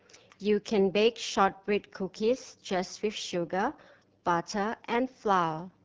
you can bake shortbread cookies just with sugar butter and flour